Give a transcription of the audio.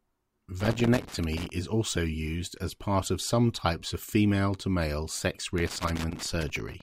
Vaginectomy is also used as part of some types of female-to-male sex reassignment surgery.